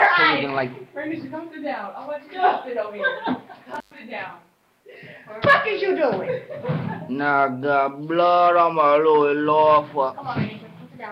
her so eyes. Been like, Bernice, come sit down. I want you to sit over here. sit down. What the fuck is you doing? Nah, I got blood on my Lord, Lord, fuck. Come on, come sit down,